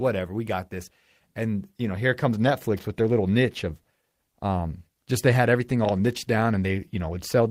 whatever, we got this. And, you know, here comes Netflix with their little niche of um, just they had everything all niched down and they, you know, would sell